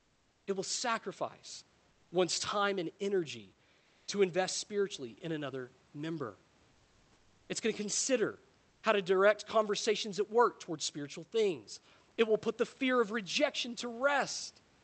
It will sacrifice one's time and energy to invest spiritually in another member. It's going to consider how to direct conversations at work towards spiritual things. It will put the fear of rejection to rest